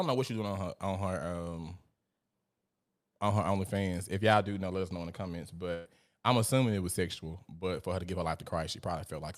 know what she's doing on her on her um on her OnlyFans. If y'all do know, let us know in the comments. But I'm assuming it was sexual, but for her to give her life to Christ, she probably felt like